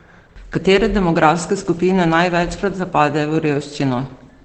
Katere demografske skupine največkrat zapadejo v revščino?